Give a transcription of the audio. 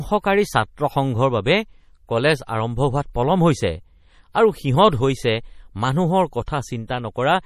ধ্বংসকাৰী ছাত্ৰ সংঘৰ বাবে কলেজ আৰম্ভ হোৱাত পলম হৈছে আৰু সিহঁত হৈছে মানুহৰ কথা চিন্তা নকৰা